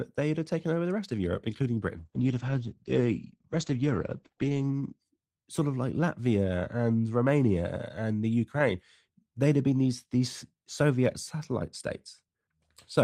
have they'd have taken over the rest of Europe, including Britain, and you'd have had the rest of Europe being sort of like Latvia and Romania and the Ukraine. They'd have been these these Soviet satellite states. So